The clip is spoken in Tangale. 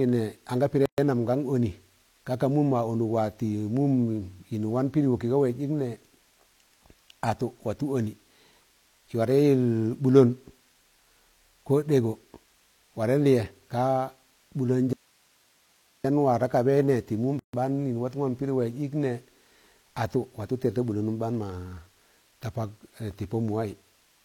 nẹ ana pịdẹị nam gan ọnị ka ka mụn ma ọnụk wa tị mụm yịn wan pịdị waki ̣ga waịz ịk nẹ atụ watu oni warẹ yịlton ɓụlọn kọ ɗẹgọ warẹ lịyẹ ka bụlọn tẹn wata kabẹị nẹ tị mum baan yịn watụn gọn pịdị waịz ịk nẹ, atụ, watụ, tẹd ta bụlụm baan ma ta tị pọ mụwaị,